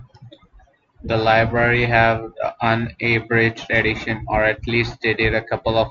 The library have the unabridged edition, or at least they did a couple of